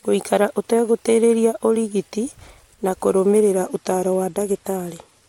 Gũikara ũtegũtĩrĩria ũrigiti na kũrũmĩrĩra ũtaaro wa ndagĩtarĩ